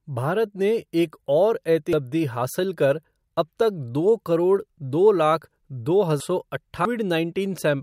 भारत ने एक और ऐतिहासिक उपलब्धि हासिल कर अब तक दो करोड़ दो लाख दो हजार सौ अट्ठावन कोविड नाइटीन सैंपल